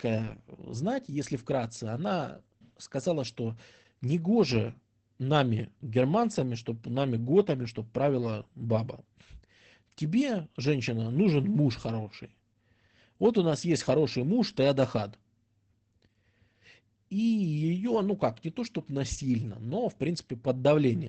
готская знать, если вкратце, она сказала, что негоже нами, германцами, чтобы нами готами, чтобы правила баба. Тебе, женщина, нужен муж хороший. Вот у нас есть хороший муж Теодахад. И ее, ну как, не то чтобы насильно, но, в принципе, под давлением.